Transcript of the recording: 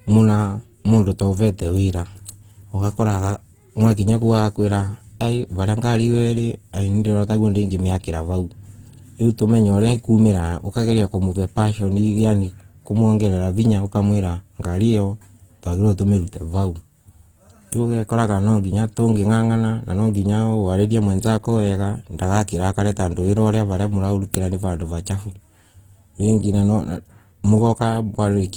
mwinamondo ta ovete wira ogakoraga mwakinya hau aga varia ngari io iri ndirona ta igamiakara kau riu tume uria ikumara ukaigeria kumure passioni yaani kumwonyerera vnya ukamwira ngari io twagirirwo tume vau riu ugakora nwanginya tungangana, na nwonginya wararie mwenzako wega ndagakirakare tondo wira moraorutara ni vando vachafu, ranga na now mugoka mwarikia